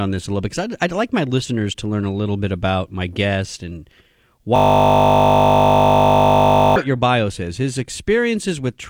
on this a little bit because I'd, I'd like my listeners to learn a little bit about my guest and why sure. what your bio says. His experiences with